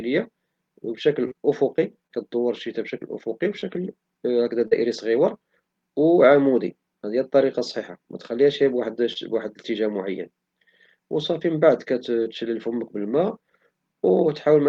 والخارجية وبشكل أفقي ودائري وعمودي، وهدي هي الطريقة الصحيحة، متخليهاش غير فواحد الاتجاه معين، وصافي من بعد كتشلل فمك بالماء وتحاول ما